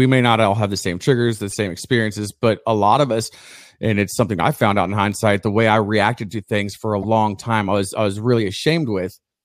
may not all have the same triggers the same experiences but a lot of us and it's something i found out in hindsight the way i reacted to things for a long time i was i was really ashamed with